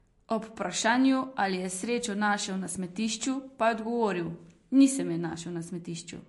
Ob vprašanju, ali je srečo našel na smetišču, pa je odgovoril: "Nisem je našel na smetišču.